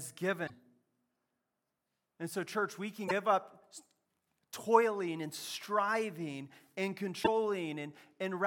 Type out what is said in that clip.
given. And so, church, we can give up toiling and striving and controlling and, and